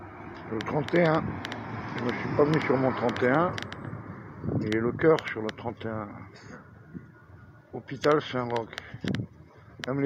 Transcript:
Le 31. Je ne suis pas venu sur mon 31. Et le cœur sur le 31. Hôpital Saint-Roch. Même